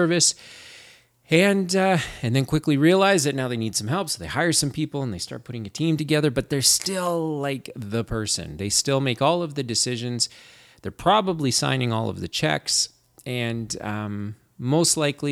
service. And, uh, and then quickly realize that now they need some help. So they hire some people and they start putting a team together, but they're still like the person. They still make all of the decisions. They're probably signing all of the checks and um, most likely